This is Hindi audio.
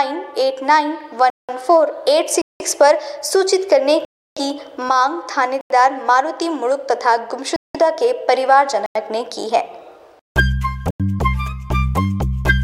nine eight nine one four eight six पर सूचित करने की मांग थानेदार मारुति मुड़ुक तथा गुमशुदा के परिवारजनक ने की है